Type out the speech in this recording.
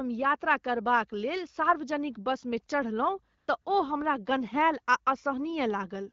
हम यात्रा करबाक लेल सार्वजनिक बसमे चढ़लहुँ तऽ ओ हमरा गन्हाएल आ असहनीय लागल।